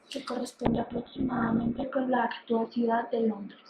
que corresponde aproximadamente con la actual Ciudad de Londres.